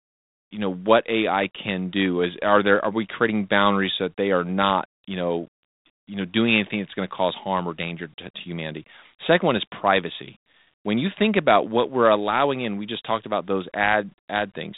you know what AI can do. Is are there are we creating boundaries so that they are not you know you know doing anything that's going to cause harm or danger to, to humanity? Second one is privacy. When you think about what we're allowing in, we just talked about those ad ad things.